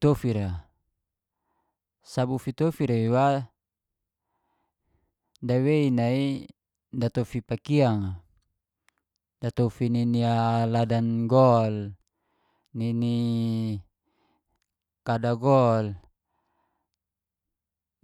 fitofi a, sabur fitofi ra iwadawei nai datofi pakiang, datofi nini aladan gol, nini kada gol,